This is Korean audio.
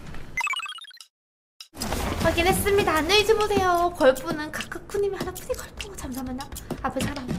안내해 주보세요 걸프는 가카쿠님이 하나뿐이 걸프 고 잠시만요 앞에 사람 내